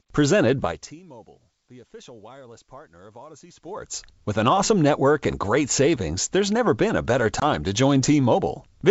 Presented by T Mobile, the official wireless partner of Audacy Sports. With an awesome network and great savings, there's never been a better time to join T Mobile.